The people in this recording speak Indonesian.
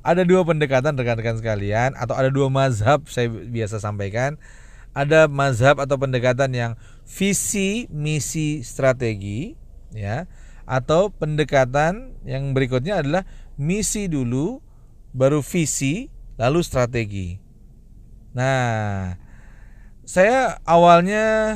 Ada dua pendekatan rekan-rekan sekalian, atau ada dua mazhab saya biasa sampaikan. Ada mazhab atau pendekatan yang visi, misi, strategi, ya. Atau pendekatan yang berikutnya adalah misi dulu, baru visi, lalu strategi. Nah, saya awalnya